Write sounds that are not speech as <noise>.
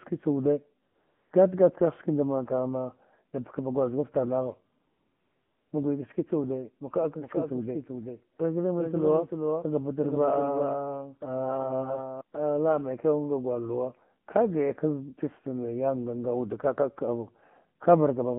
ski cha wude gat gat kagh skinda man kagh na da pka bag gwazgaft danagha ma ugyaka ski cha wude ma ka'a ka'a ka skii cha wude dghika damnicha luwa ka ka batar ba a <hesitation> a la'a maikewa nga gwal lukwa ka'a gi akaz tischan yanga nga wud ka ka'a ka ka'au kabar kaba